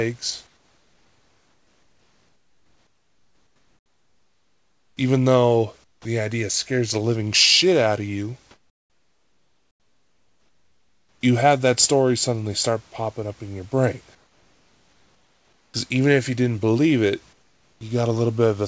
legs. even though the idea scares the living shit out of you, you have that story suddenly start popping up in your brain. Because even if you didn't believe it, you got a little bit of a